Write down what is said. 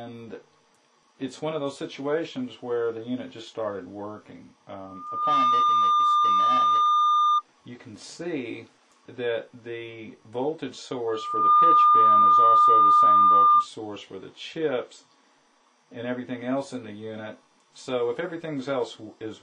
And it's one of those situations where the unit just started working. Um, upon looking at the schematic, you can see that the voltage source for the pitch bend is also the same voltage source for the chips and everything else in the unit so if everything else is